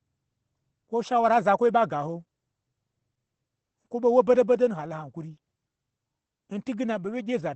kwo shaura n zakwo i ɓa gaho, n kwo ɓo wo ɓodo ɓodo hu, holo hai hankuri zmi ntwuge na ɓo wyegye n zado